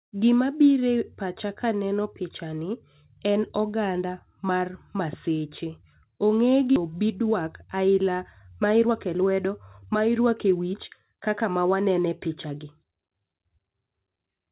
Gima bire pacha kaneno picha ni en oganda mar maseche .Ong'e gi beadwork aila ma irwake lwedo, ma irwake wich kaka ma wanene picha gi.